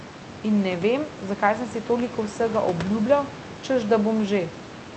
In ne vem, zakaj sem si toliko vsega obljubljal, češ da bom že.